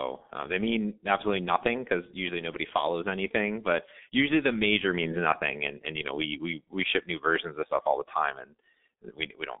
uh, they mean absolutely nothing because usually nobody follows anything. But usually the major means nothing, and and you know we we we ship new versions of stuff all the time, and we we don't